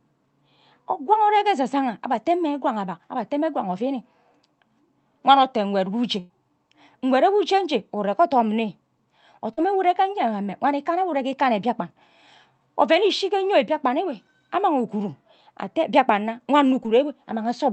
ungwang ure ghe esezang abe ate mme ngwang agbang aba ate mme ngwang ovini evan oto nkwed nwo uje nkwe ewe uje nje ure ghe odom nni odom ewe ure ke uje je ure ghe odom nni odom ewe ure ke nna game mme wan ikana nwo ure ke ikana mbiakpan ovben ishi ke eyo mbiakpan ewe amang uguru ate mbiakpan nna wan nngor uguru enwe amang ase